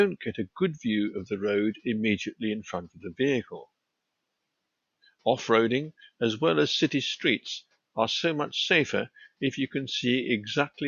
get a good view of the road immediately in front of the vehicle. Off-roading, as well as city streets, are so much safer if you can see exactly